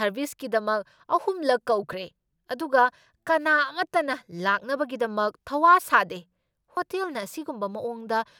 ꯁꯔꯕꯤꯁꯀꯤꯗꯃꯛ ꯑꯍꯨꯝꯂꯛ ꯀꯧꯈ꯭ꯔꯦ, ꯑꯗꯨꯒ ꯀꯅꯥ ꯑꯃꯇꯅ ꯂꯥꯛꯅꯕꯒꯤꯗꯃꯛ ꯊꯧ ꯋꯥ ꯁꯥꯗꯦ! ꯍꯣꯇꯦꯜꯅ ꯑꯁꯤꯒꯨꯝꯕ ꯃꯑꯣꯡꯗ